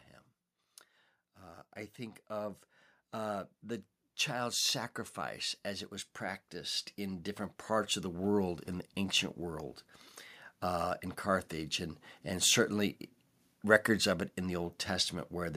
Uh, I think of uh, the child sacrifice as it was practiced in different parts of the world in the ancient world uh, in Carthage, and, and certainly records of it in the Old Testament where the